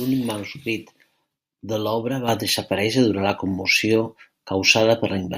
l'únic manuscrit de l'obra va desaparèixer durant la commoció causada per la